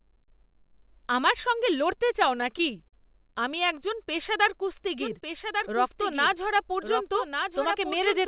আমার সঙ্গে লড়তে চাও নাকি? আমি একজন পেশাদার কুস্তিগীর! রক্ত না ঝরা পর্যন্ত তোমাকে মেরে যেতে পারি।